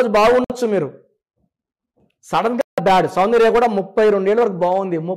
బాగుండొచ్చు మీరు సడన్గా బ్యాడ్ సౌందర్య కూడా ముప్పై రెండు ఏళ్ళ వరకు బాగుంది